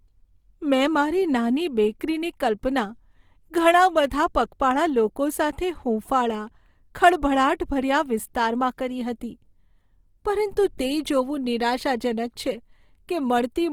મેં મારી નાની બેકરીની કલ્પના ઘણા બધા પગપાળા લોકો સાથે હુંફાળા, ખળભળાટભર્યા વિસ્તારમાં કરી હતી, પરંતુ તે જોવું નિરાશાજનક છે કે મળતી